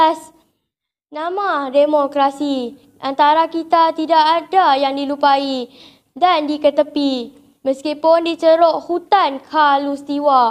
atas nama demokrasi antara kita tidak ada yang dilupai dan di ketepi. Meskipun diceruk hutan khalustiwa,